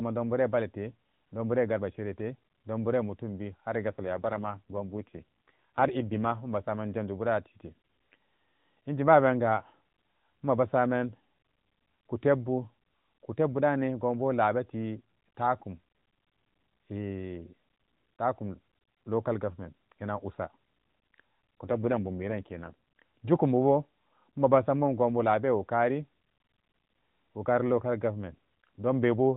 man dombure balite donburea garba shede te donmbu re mutum biyu yar i gassol yabarama dombu te har ibbi ma imma saman junju barca teca te ijimaben ga mmaba seaman kolepbu kutepbu danimbu lare takum i takum local government inna usa jukute pbuden bumbe de kenan jukumbu bar mmbe da samen dombu la re ukari local government donbe bu